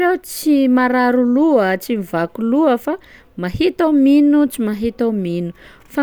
aho tsy marary loha, tsy mivaky loha fa mahita aho mino tsy mahita aho mino; fa